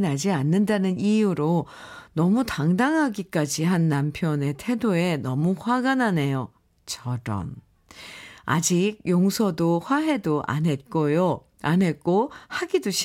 나지 않는다는 이유로 너무 당당하기까지 한 남편의 태도에 너무 화가 나네요. 저런. 아직 용서도 화해도 안 했고요. 안 했고 하기도